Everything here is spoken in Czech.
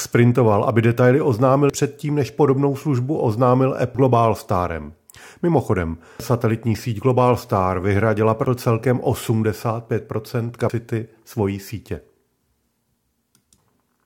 sprintoval, aby detaily oznámil předtím, než podobnou službu oznámil Apple Global Starem. Mimochodem, satelitní síť Global Star vyhradila pro Apple celkem 85 kapacity svojí sítě.